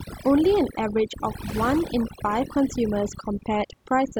only an average of one in five consumers compared prices